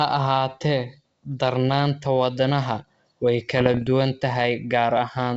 ahaatee, darnaanta wadnaha wadnaha way kala duwan tahay, gaar ahaan